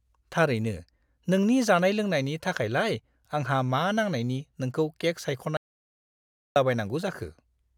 थारैनो! नोंनि जानाय-लोंनायनि थाखायलाय आंहा मा नांनायनि नोंखौ केक सायख'नायाव होलाबायनांगौ जाखो!